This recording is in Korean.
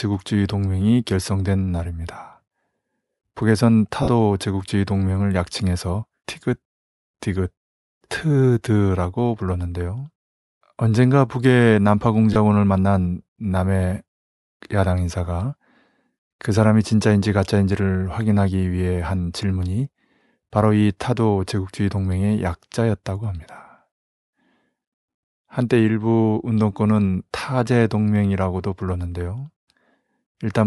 제국주의 동맹이 결성된 날입니다. 북에선 타도 제국주의 동맹을 약칭해서 티긋, 티긋, 트드라고 불렀는데요. 언젠가 북의 남파공작원을 만난 남의 야당 인사가 그 사람이 진짜인지 가짜인지를 확인하기 위해 한 질문이 바로 이 타도 제국주의 동맹의 약자였다고 합니다. 한때 일부 운동권은 타제 동맹이라고도 불렀는데요. 일단